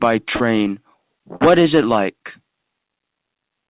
by train, what is it like?